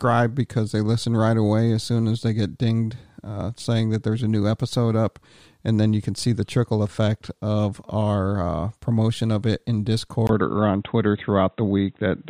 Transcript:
subscribe because they listen right away as soon as they get dinged uh, saying that there's a new episode up and then you can see the trickle effect of our uh, promotion of it in discord or on twitter throughout the week that